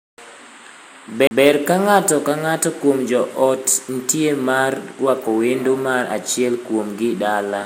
Ber ka ng'ato ka ng'ato kuom joot nitie mar ruako wendo mar achiel kuomgi dala.